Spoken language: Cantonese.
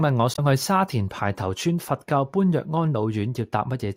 問我想去沙田排頭村佛教般若安老院要搭乜嘢